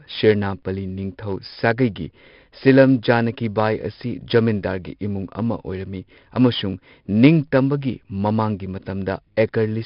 ꯁꯤꯔꯥꯅꯥꯄꯜꯂꯤ ꯅꯤꯡꯊꯧ ꯁꯥꯒꯩꯒꯤ ꯁꯤꯂꯝ ꯖꯥꯅꯀꯤ ꯕꯥꯏ ꯑꯁꯤ ꯖꯃꯤꯟꯗꯥꯔꯒꯤ ꯏꯃꯨꯡ ꯑꯃ ꯑꯣꯏꯔꯝꯃꯤ꯫ ꯑꯃꯁꯨꯡ ꯅꯤꯡꯇꯝꯕꯒꯤ ꯃꯃꯥꯡꯒꯤ ꯃꯇꯝꯗ ꯑꯦꯀꯔ